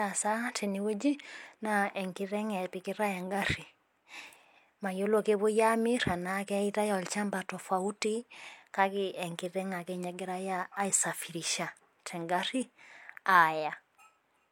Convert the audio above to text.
aasa tene wueji naa enkiteng' epikitae egari. mayiolo kepuoi Aamir tenaa keitae, olchampa tofauti kake enkiteng' ake ninye aisafirisha te gari aaya.